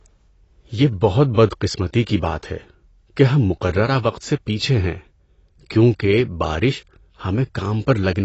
یہ بہت بدقسمتی کی بات ہے کہ ہم مقررہ وقت سے پیچھے ہیں کیونکہ بارش ہمیں کام پر لگنے